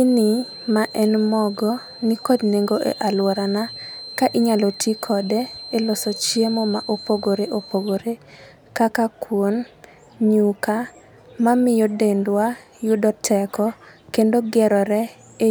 Gini ma en mogo nikod nengo ae aluorana ka inyalo tii kode e loso chiemo ma opogore opogore kaka kuon, nyuka mamiyo dendwa yudo teko kendo gerore